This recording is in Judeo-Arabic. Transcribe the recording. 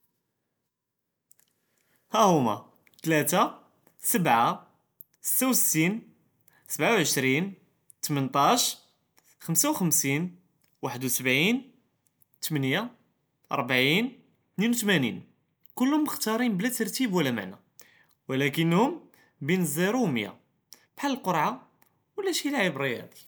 האומה תלאתה, שבעה, סתה ו סטון, שבעה ו עשרים, תמנטאש, חמסה ו חמסטין, אחד ו שבעין, תמניה, רבעין, תנים או תמאנין, כלהמ מוכתארין בלא תרטיב ו לה מענה ו לקינהמ בין זירו ו מיה כחאל אלקרעה ולה שי לעאב ריאדי.